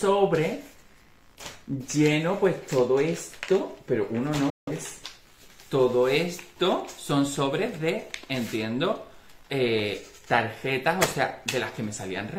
sobre lleno, pues todo esto, pero uno no, tres. Todo esto son sobres de, entiendo, eh, tarjetas, o sea, de las que me salían